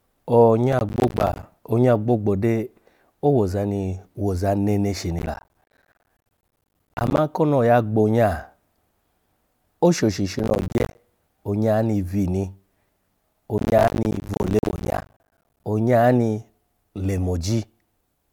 Onya gbogba, onya gbogbo dai owoza ni owoza neneshi ni la. Ama kuno oya gbo onya, oshoshi shino ogye onya ni vini, onya ni vole wonya, onya ni lemoji.